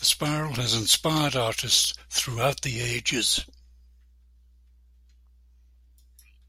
spiral has inspired artists throughout the ages.